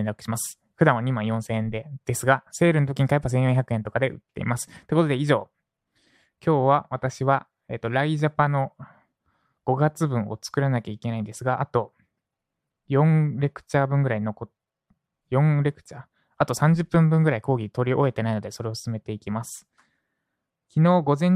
絡します。普段は2万4000円で、ですが、セールの時に買えば1400円とかで売っています。ということで以上。今日は私は、えっ、ー、と、ライジャパの5月分を作らなきゃいけないんですが、あと4レクチャー分ぐらい残っ、4レクチャー、あと30分分ぐらい講義取り終えてないので、それを進めていきます。昨日午前